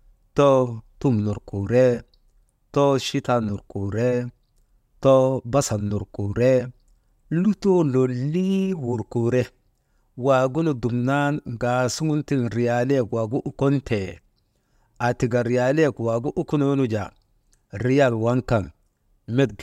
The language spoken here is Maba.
too tum nurkuuree, too chitaa nurkuuree, too basal nur kuuree, lutoo lolii wurkure, waagunu dumnanu ŋaasuŋun tiŋ riyalaayek waagu ukon tee aatika riyaleeyek waagu wukunoo nu jaa, riyal waŋ kan met